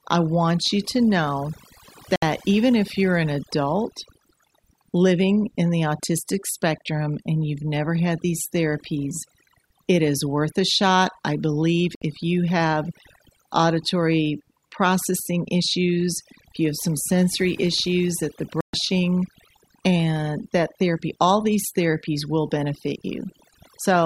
I want you to know that even if you're an adult living in the autistic spectrum and you've never had these therapies, it is worth a shot. I believe if you have auditory processing issues, if you have some sensory issues, that the brushing and that therapy, all these therapies will benefit you. So